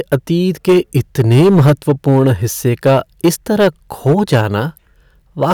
अतीत के इतने महत्वपूर्ण हिस्से का इस तरह खो जाना,